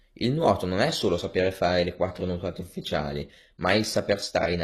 Il nuoto non è solo sapere fare le quattro nuotate ufficiali, ma è il saper stare in